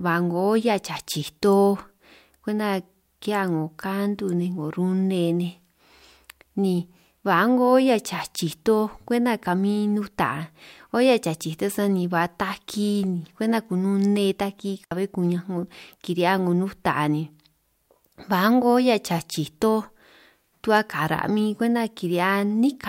ba 'ngo olla chachij toj, kwenta ki'hia 'ngo kantu nej 'ngo rune ni ba a'ngo olla chachij toj kwenta kamin nuta olla chachij toj sani ba taki ni, kwenta konun nne taki ka'be kuñanj 'ngo kiri'hia 'ngo nuta ni ba a'ngo olla chachij toj tu'ba kara' min kwenta kirihia 'nín